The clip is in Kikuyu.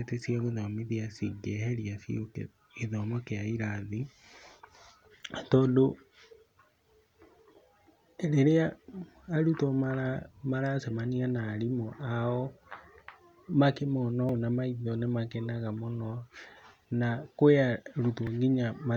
cia gũthomithia cingĩeheria biũ gĩthomo kĩa irathi, tondũ rĩrĩa arutwo maracemania na arimũ ao makĩmona ũũ na maitho nĩ makenaga mũno na kwĩ arutwo nginya